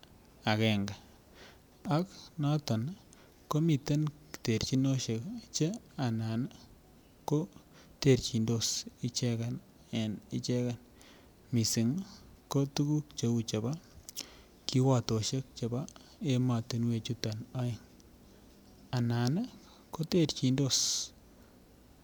angenge ak noton komiten terchinoshek che anan ko terchindos ichegen en ichegen missing ko tuguk che uu kiwotoshek chebo emotinwek chuton oeng anan ii koterjindos